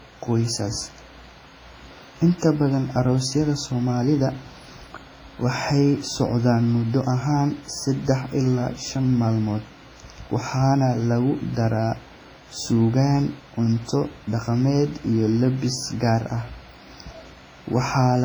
qoysas. Inta badan aroosyada Soomaalida waxay socdaan muddo dhan saddex ilaa shan maalmood, waxaana lagu daraa suugaan, cunto dhaqameed, iyo labis gaar ah. Waxaa